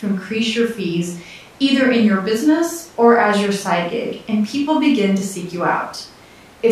increase your fees either in your business or as your side gig, and people begin to seek you out. If